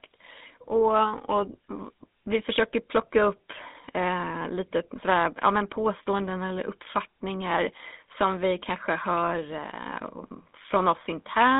Och, och vi försöker plocka upp eh, lite sådär, ja, men påståenden eller uppfattningar som vi kanske hör eh, från oss internt